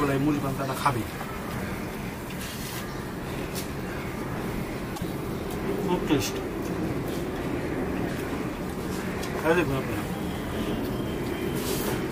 মুড়ি পান্তাটা খাবে খুব টেস্ট খাই আপনারা